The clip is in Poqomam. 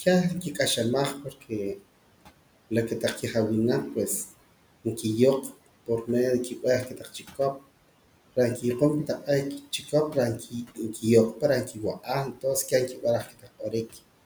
Keh qik'axamah porque la kotaq kijawinaq pues nkiyooq por medio de kib'eh kotaq chikop reh nkiyokoom la ak' kotaq chikop nkiyooq pa reh nkiwa'a entonces keh kib'araj kotaq q'orik.